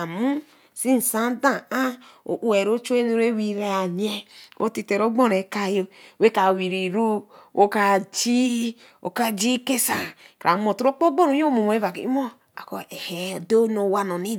nmuu si nsa dor owl ɛhu enu ke werri nyii wo tite ri gborii ɛkayor we ka werri-ɛh wo ka jii oka jii okase kra mu thri ojpor aboru momo re na kr mo we kra kɔ̃ ɛyi odae wa nu